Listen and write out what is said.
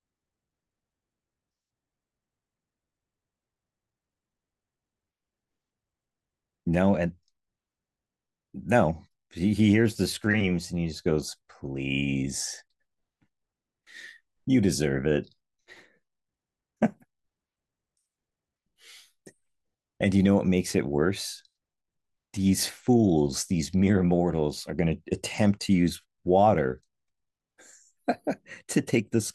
no, and no. He, he hears the screams and he just goes, "Please, you deserve it." And you know what makes it worse? These fools, these mere mortals, are going to attempt to use water to take the